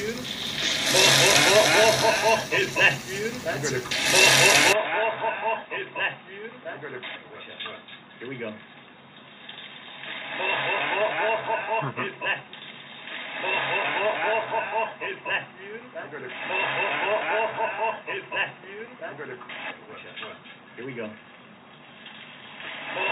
you? Is that beautiful? Is that Here we go. Is that you? That's it. Is that you? That's it. Here we go.